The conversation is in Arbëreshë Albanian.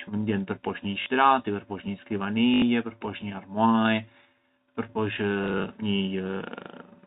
çë mënd jenë përposh njëi shtrati, përposh njei skrivanie, përposh njëi armuai, përposh njëi